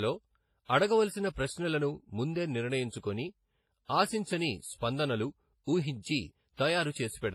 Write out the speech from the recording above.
అడగవలసిన ప్రశ్నలను ముందే నిర్ణయించుకొని ఆశించని స్పందనలు ఊహించి తయారు చేసిపెడ్తాం.